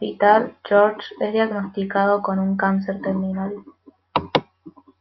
hospital, George es diagnosticado con un cáncer terminal.